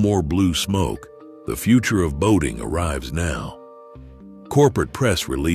more blue smoke, the future of boating arrives now. Corporate press